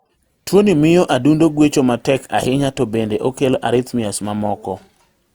Tuoni miyo adundo gwecho matek ahinya to bende okelo arrhythmias mamoko.